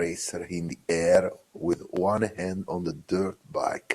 racer in the air with one hand on the dirt bike